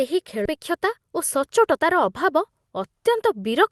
ସେହି ଖେଳରେ ନିରପେକ୍ଷତା ଓ ସଚ୍ଚୋଟତାର ଅଭାବ ଅତ୍ୟନ୍ତ